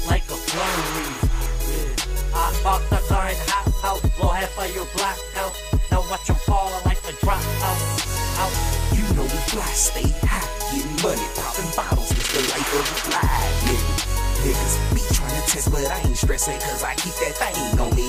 like a flurry. I bought the car and hop out, blow half of your block fly, stay high, getting money, popping bottles, it's the life of a fly, nigga. Niggas be trying to test, but I ain't stressing, cause I keep that thing on me.